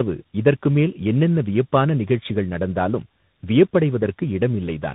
இதற்கு மேல் என்னென்ன வியப்பான நிகழ்ச்சிகள் நடந்தாலும் வியப்படைவதற்கு இடமில்லைதான்.